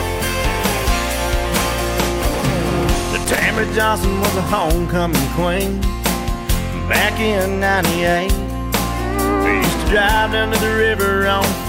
Tammy Johnson was a homecoming queen back in 98. We used to drive down to the river on